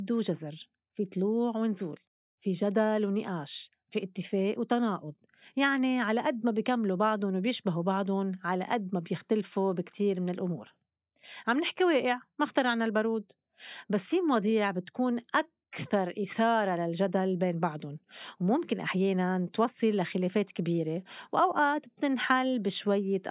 وجزر في طلوع ونزول في جدل ونقاش في اتفاق وتناقض يعني على قد ما بيكملوا بعضهم وبيشبهوا بعضهم على قد ما بيختلفوا بكتير من الأمور عم نحكي واقع ما اخترعنا البارود بس في مواضيع بتكون أكثر إثارة للجدل بين بعضهم وممكن أحيانا توصل لخلافات كبيرة وأوقات بتنحل بشوية